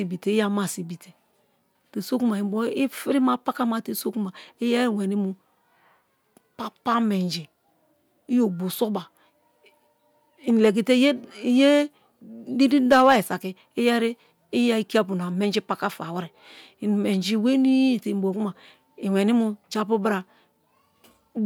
ibite i̠ ama so ibite te sokuma i̠nbo irima pakamate sokuma iyeri meni mu papa menji i̠ ōgbō-soba i legite ye diri dawai saki iyeri i̠ iya-kiapu na menji paka fawere i menji weni̠ te i̠ bo kuma i̠ weni mu japu bra